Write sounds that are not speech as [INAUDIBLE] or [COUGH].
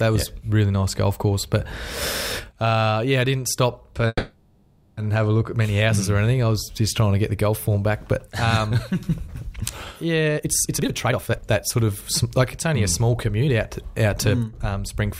that was yeah. really nice golf course. But uh, yeah, I didn't stop and have a look at many houses hmm. or anything. I was just trying to get the golf form back. But um, [LAUGHS] Yeah, it's it's a bit of a trade off that that sort of like it's only mm. a hmm. small commute out to, out to mm. um, Springfield,